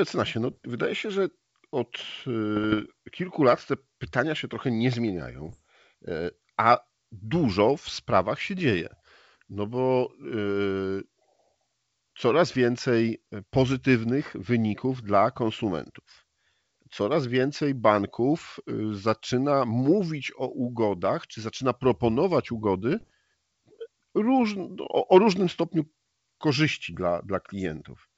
mecenasie, no wydaje się, że od e, kilku lat te pytania się trochę nie zmieniają, e, a dużo w sprawach się dzieje. No bo coraz więcej pozytywnych wyników dla konsumentów. Coraz więcej banków zaczyna mówić o ugodach, czy zaczyna proponować ugody róż, o, o różnym stopniu korzyści dla, dla klientów.